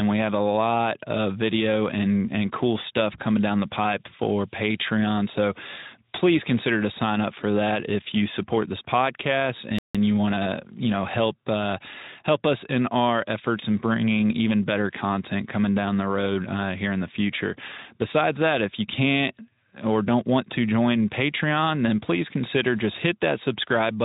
we have a lot of video and, and cool stuff coming down the pipe for Patreon. So please consider to sign up for that if you support this podcast and you want to, you know, help uh, help us in our efforts in bringing even better content coming down the road uh, here in the future. Besides that, if you can't or don't want to join Patreon, then please consider just hit that subscribe